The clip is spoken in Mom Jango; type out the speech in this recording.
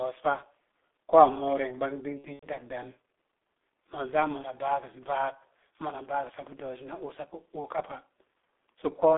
do̱o̱z pa, ko̱o̱a moou re̱ngban dəntəyi dagdan. Mona zaa mona baagəs baak sə mona baagəsa do̱o̱zi na oosapu ookapa, sə koou